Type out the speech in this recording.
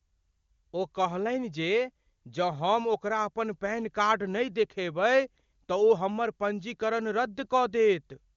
ओ कहलनि जे जँ हम ओकरा अपन पैन कार्ड नहि देखाएबै तऽ ओ हमर पञ्जीकरण रद्द कऽ देत।